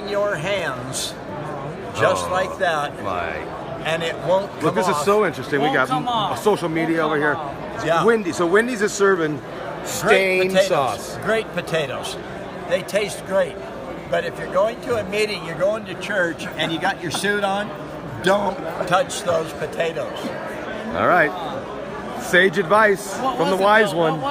your hands just oh, like that. My. And it won't Look, this off. is so interesting. we got social media over off. here. Yeah. Wendy. So Wendy's is serving Stain great sauce. Great potatoes. They taste great. But if you're going to a meeting, you're going to church, and you got your suit on, don't touch those potatoes. All right. Sage advice what from the wise one. What